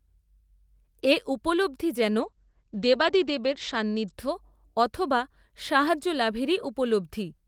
এ উপলব্ধি যেন, দেবাদিদেবের সান্নিধ্য, অথবা, সাহায্য লাভেরই উপলব্ধি